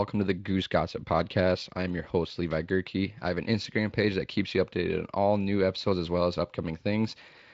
Welcome to the Goose Gossip Podcast. I'm your host, Levi Gerke. I have an Instagram page that keeps you updated on all new episodes as well as upcoming things.